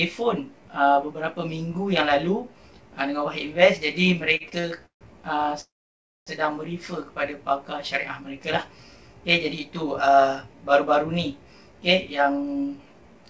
telefon uh, beberapa minggu yang lalu uh, dengan Wahid Invest. Jadi mereka uh, sedang merefer kepada pakar syariah mereka lah. Okay, jadi itu uh, baru-baru ni okay, yang